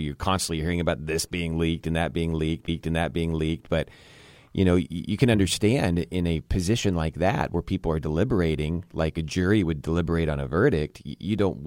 you're constantly hearing about this being leaked and that being leaked, but you know, you can understand in a position like that where people are deliberating, like a jury would deliberate on a verdict, you don't